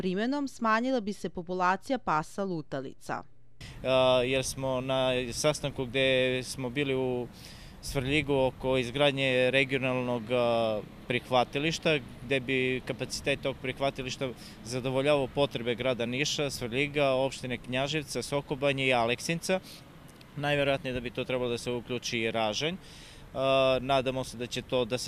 primjenom smanjila bi se populacija pasa lutalica jer smo na sastanku gde smo bili u Svrljigu oko izgradnje regionalnog prihvatilišta, gde bi kapacitet tog prihvatilišta zadovoljavao potrebe grada Niša, Svrljiga, opštine Knjaževca, Sokobanje i Aleksinca. Najverovatnije da bi to trebalo da se uključi i Ražanj. Nadamo se da će to da se